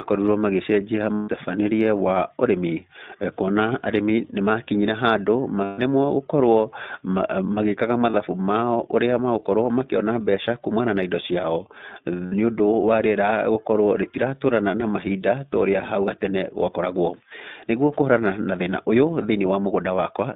makorirwo magĩcenjia mũtabanĩrie wa ũrĩmi, kuona arĩmi nĩ makinyire handũ makĩremwo gũkorwo magĩkaga mathabu mao ũrĩa magũkorwo makĩona mbeca kumana na indo ciao. Nĩ ũndũ wa rĩera gũkorwo rĩtiratwarana na mahinda ta ũrĩa hau gatene gwakoragwo. Nĩguo kũhũrana na thĩna ũyũ thĩiniĩ wa mũgũnda wakwa,